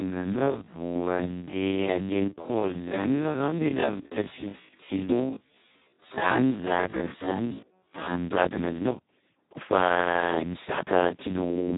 anao vao andeha à l'ecole zany anao mila mampiasa stylo; zany zaka zany, anoratana azonao? _x000D_ koafa misy zaka tianao